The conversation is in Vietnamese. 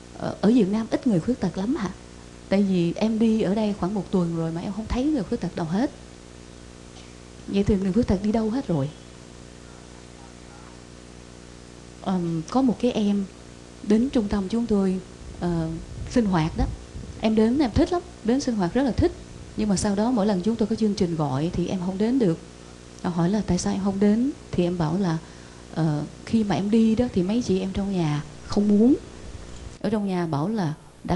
ờ, ở Việt Nam ít người khuyết tật lắm hả tại vì em đi ở đây khoảng một tuần rồi mà em không thấy người khuyết tật đâu hết vậy thì người khuyết tật đi đâu hết rồi um, có một cái em đến trung tâm chúng tôi uh, sinh hoạt đó em đến em thích lắm đến sinh hoạt rất là thích nhưng mà sau đó mỗi lần chúng tôi có chương trình gọi thì em không đến được họ hỏi là tại sao em không đến thì em bảo là uh, khi mà em đi đó thì mấy chị em trong nhà không muốn ở trong nhà bảo là đã